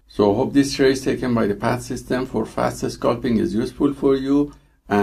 so hope this trade taken by the PAAT system for fast scalping is useful for you and